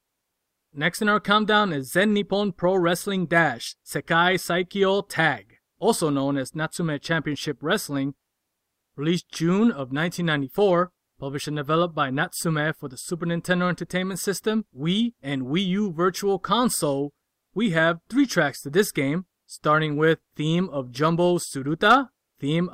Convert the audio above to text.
Next in our countdown is Zen Nippon Pro Wrestling Dash Sekai Saikyo Tag, also known as Natsume Championship Wrestling, released June of 1994, published and developed by Natsume for the Super Nintendo Entertainment System, Wii, and Wii U Virtual Console, we have three tracks to this game, starting with theme of Jumbo Tsuruta, theme